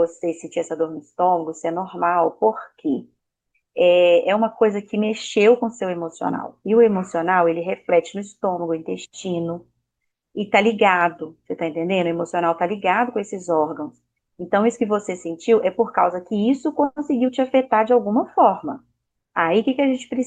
você sentir essa dor no estômago, isso é normal, porque é, é uma coisa que mexeu com o seu emocional. E o emocional, ele reflete no estômago, intestino, e tá ligado, você tá entendendo? O emocional tá ligado com esses órgãos. Então, isso que você sentiu é por causa que isso conseguiu te afetar de alguma forma. Aí, o que que a gente